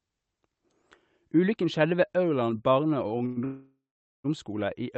Ulykken skjedde ved Aurland barne- og ungdomsskole i